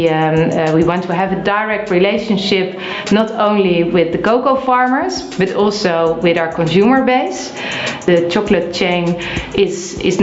um, uh, we want to have a direct relationship not only with the cocoa farmers, but also with our consumer base. The chocolate chain is, is